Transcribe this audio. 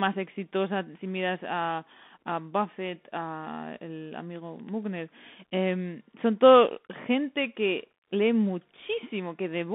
más exitosa, si miras a, Buffett, a el amigo Mugner, em, son todo gente que lee muchísimo, que